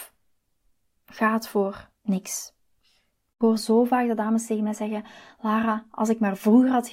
gaat voor niks. Ik hoor zo vaak dat dames tegen mij zeggen: Lara, als ik maar vroeger had